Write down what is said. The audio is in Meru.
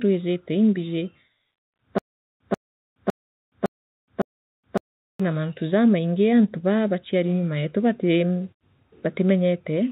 rwijite imbiji kwira mantu jamaingi antu baa bachiarie nyuma yetu batim batimenyote